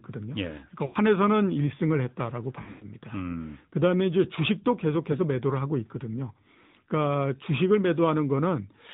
있거든요. 예. 그러니까 환에서는 1승을 했다라고 봐야 됩니다. 음. 그다음에 이제 주식도 계속해서 매도를 하고 있거든요. 그러니까 주식을 매도하는 거는